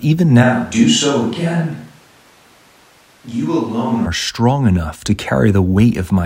Even now, do so again. You alone are strong enough to carry the weight of my